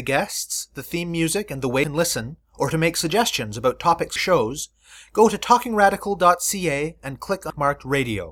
guests, the theme music, and the ways can listen, or to make suggestions about topics shows, go to talkingradical.ca and click on marked radio.